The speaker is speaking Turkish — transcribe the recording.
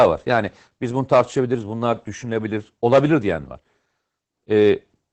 var. Yani biz bunu tartışabiliriz, bunlar düşünülebilir, olabilir diyen var. Ee,